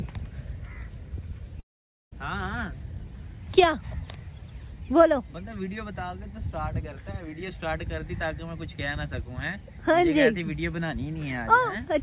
हाँ हाँ क्या बोलो मतलब वीडियो बता दे तो स्टार्ट करता है वीडियो स्टार्ट कर दी ताकि मैं कुछ कह ना सकूं हाँ है हाँ जी वीडियो बनानी नहीं है, आज ओ, है?